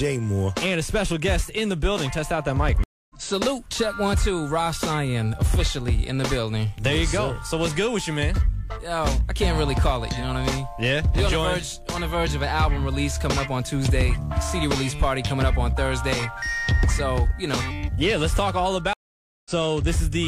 Jay Moore. And a special guest in the building. Test out that mic, Salute, check one, two. RA Scion, officially in the building. There you go. So, what's good with you, man? Yo, I can't really call it, you know what I mean? Yeah, We're On the, verge, on the verge of an album release coming up on Tuesday, CD release party coming up on Thursday. So, you know. Yeah, let's talk all about So, this is the